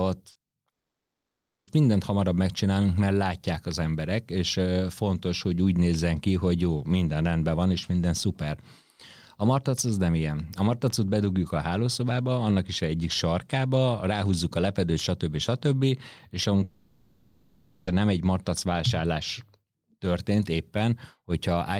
mindent hamarabb megcsinálunk, mert látják az emberek, és fontos, hogy úgy nézzen ki, hogy jó, minden rendben van, és minden szuper. A martac az nem ilyen. A martacot bedugjuk a hálószobába, annak is egyik sarkába, ráhúzzuk a lepedőt, stb. stb. És amikor nem egy martac vásárlás történt éppen, hogyha átjön